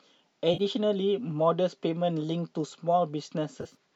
additionally modest payments linked to small business